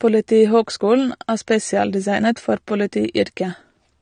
Politihøgskolen er spesialdesignet for politiyrket.